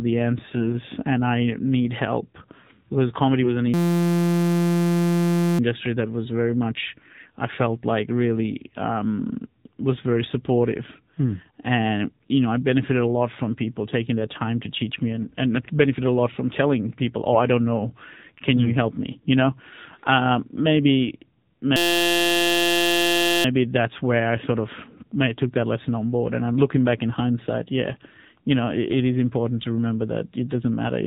the answers and I need help because comedy was an industry that was very much I felt like really um, was very supportive. Hmm. And you know, I benefited a lot from people taking their time to teach me, and and benefited a lot from telling people, "Oh, I don't know, can hmm. you help me?" You know, um, maybe maybe that's where I sort of took that lesson on board. And I'm looking back in hindsight, yeah, you know, it, it is important to remember that it doesn't matter